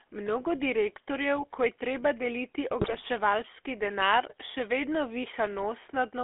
Mnogo direktorjev, ko je treba deliti oglaševalski denar, še vedno viha nos nad